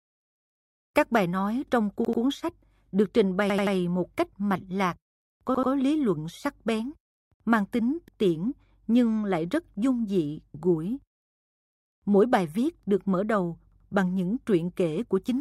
Các bài nói trong cuốn sách được trình bày một cách mạch lạc, có lý luận sắc bén, mang tính thực tiễn nhưng lại rất dung dị, gũi. Mỗi bài viết được mở đầu bằng những truyện kể của chính